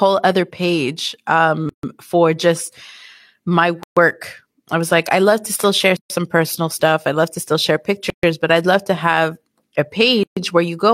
whole other page um for just my work. I was like, I love to still share some personal stuff. I love to still share pictures, but I'd love to have a page where you go